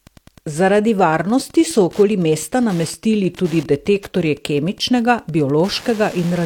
Zaradi varnosti so okoli mesta namestili tudi detektorje kemičnega, biološkega in